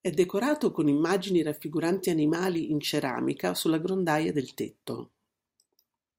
È decorato con immagini raffiguranti animali in ceramica sulla grondaia del tetto.